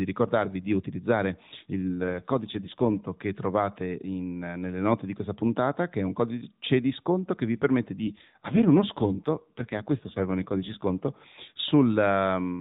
ricordarvi di utilizzare il codice di sconto che trovate in, nelle note di questa puntata, che è un codice di sconto che vi permette di avere uno sconto, perché a questo servono i codici sconto, sul,